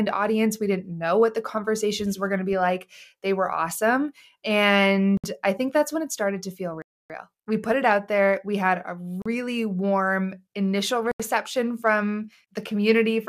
audience. We didn't know what the conversations were going to be like. They were awesome. And I think that's when it started to feel real. We put it out there. We had a really warm initial reception from the community,